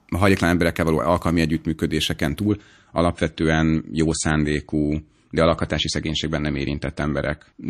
a hajléktalan emberekkel való alkalmi együttműködéseken túl alapvetően jó szándékú, de a szegénységben nem érintett emberek